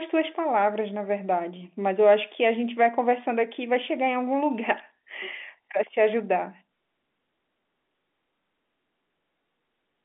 tuas palavras, na verdade. Mas eu acho que a gente vai conversando aqui e vai chegar em algum lugar para se ajudar.